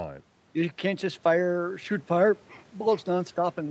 time. You can't just fire, shoot fire bullets nonstop and